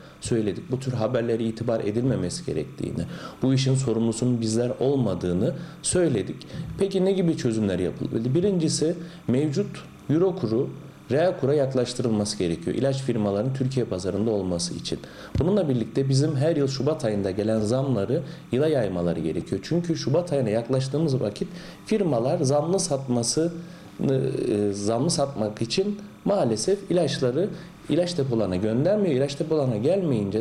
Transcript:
söyledik. Bu tür haberlere itibar edilmemesi gerektiğini, bu işin sorumlusunun bizler olmadığını söyledik. Peki ne gibi çözümler yapılabilir? Birincisi mevcut euro kuru reel kura yaklaştırılması gerekiyor. İlaç firmalarının Türkiye pazarında olması için. Bununla birlikte bizim her yıl Şubat ayında gelen zamları yıla yaymaları gerekiyor. Çünkü Şubat ayına yaklaştığımız vakit firmalar zamlı satması e, e, zamlı satmak için maalesef ilaçları ilaç depolarına göndermiyor. İlaç depolarına gelmeyince